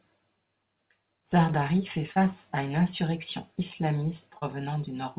Zardari fait face à une insurrection islamiste provenant du